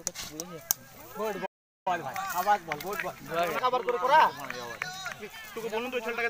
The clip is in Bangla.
করছিস বুঝে গুড বল ভাই আবার বল গুড বল আবার করে করা তোকে বলুন তো ছেলেটাকে